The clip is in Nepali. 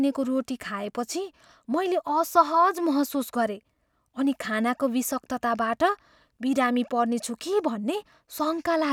किनेको रोटी खाएपछि मैले असहज महसुस गरेँ अनि खानाको विषाक्तताबाट बिरामी पर्नेछु कि भन्ने शङ्का